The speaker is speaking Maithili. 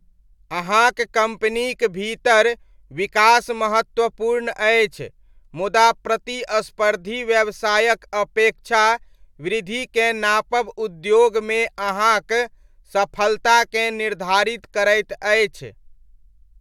अहाँक कम्पनीक भीतर विकास महत्वपूर्ण अछि, मुदा प्रतिस्पर्धी व्यवसायक अपेक्षा वृद्धिकेँ नापब उद्योगमे अहाँक सफलताकेँ निर्धारित करैत अछि।